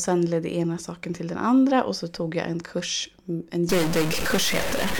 sen ledde ena saken till den andra och så tog jag en kurs, en jedig-kurs heter det.